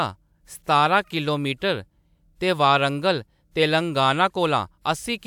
सतारां किलोमीटर ते वारंगल, तेलंगाना कोला अस्सी